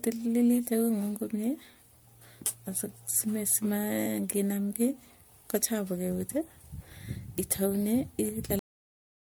kotililit eung'ung komie, asi sima nginam kiiy kochapu keut, itaunee ilalany